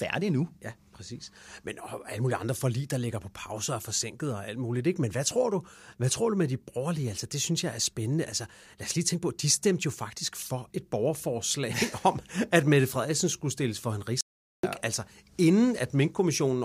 færdigt nu. Ja præcis. Men og alle mulige andre forlig, der ligger på pauser og forsinket og alt muligt. Ikke? Men hvad tror du, hvad tror du med de borgerlige? Altså, det synes jeg er spændende. Altså, lad os lige tænke på, de stemte jo faktisk for et borgerforslag om, at Mette Frederiksen skulle stilles for en rigsret. Ikke? Ja. Altså, inden at Mink-kommissionen